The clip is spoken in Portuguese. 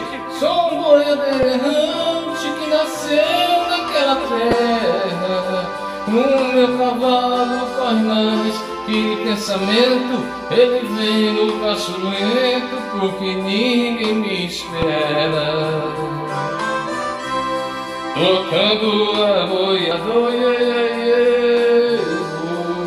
sou um boiado errante que nasceu naquela terra. O meu cavalo corre mais que pensamento, ele vem no passo lento, porque ninguém me espera. Tocando a boiado,